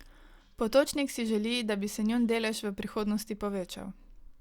Potočnik si želi, da bi se njun delež v prihodnosti povečal.